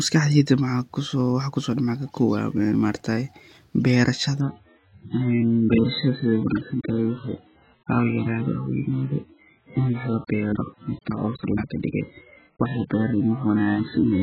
Maskexdeyda waxa kusodacayo waxa ka kow ah berashada sidey uwanagsantahay haba yarado, haweynado ina wax labero hata coos allah hakadige, waxa labero in uu wax wanagsan